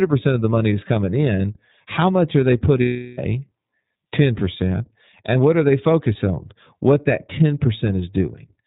percent of the money is coming in. How much are they putting away? Ten percent. And what are they focused on? What that ten percent is doing.